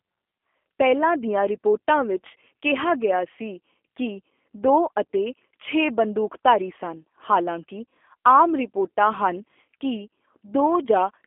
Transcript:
ਪਹਿਲਾਂ ਦੀਆਂ ਰਿਪੋਰਟਾਂ ਵਿੱਚ ਕਿਹਾ ਗਿਆ ਸੀ ਕਿ ਦੋ ਅਤੇ ਛੇ ਬੰਦੂਕਧਾਰੀ ਸਨ, ਹਾਲਾਂਕਿ, ਆਮ ਰਿਪੋਰਟਾਂ ਹਨ ਕਿ ਦੋ ਜਾਂ